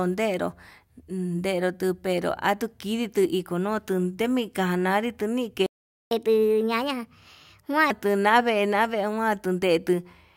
ñenró underu tuu pero atuu kiditu ikonontu temi kanari, niketuña ñaña njuanduu navee navee